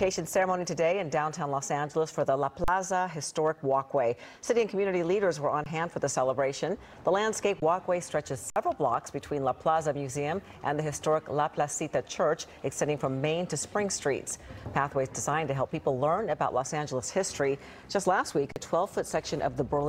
dedication ceremony today in downtown Los Angeles for the La Plaza Historic Walkway. City and community leaders were on hand for the celebration. The landscape walkway stretches several blocks between La Plaza Museum and the historic La Placita Church, extending from Main to Spring Streets. Pathways designed to help people learn about Los Angeles history. Just last week, a 12-foot section of the Berlin